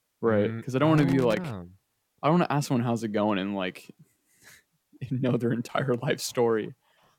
right because mm, i don't want to oh, be like yeah. i don't want to ask someone how's it going and like know their entire life story